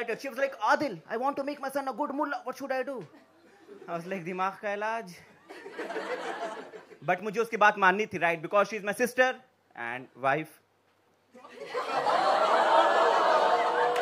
she was like Adil I want to make my son a good mood what should I do I was like दिमाग का इलाज but मुझे उसकी बात माननी थी right because she is my sister and wife